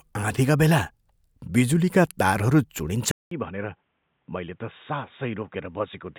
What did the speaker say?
आँधीका बेला बिजुलीका तारहरू चुँडिन्छन् कि भनेर मैले त सासै रोकेर बसेको